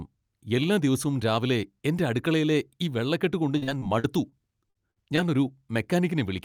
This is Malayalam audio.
എല്ലാ ദിവസവും രാവിലെ എന്റെ അടുക്കളയിലെ ഈ വെള്ളക്കെട്ട് കൊണ്ട് ഞാൻ മടുത്തു ! ഞാൻ ഒരു മെക്കാനിക്കിനെ വിളിക്കാൻ